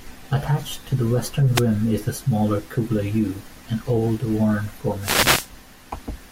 Attached to the western rim is the smaller Kugler U, an old, worn formation.